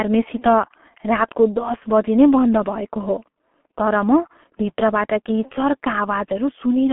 pharmacy त रातको १० बजी नै बन्द भएको हो, तर म भित्रबाट केही चर्का आवाजहरू